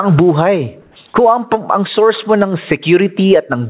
ang buhay. Kung ang, ang source mo ng security at ng